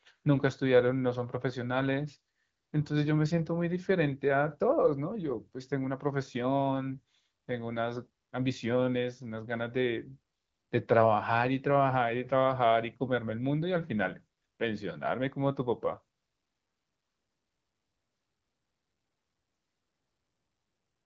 nunca estudiaron, no son profesionales. Entonces yo me siento muy diferente a todos, ¿no? Yo pues tengo una profesión, tengo unas ambiciones, unas ganas de, de trabajar y trabajar y trabajar y comerme el mundo y al final pensionarme como tu papá.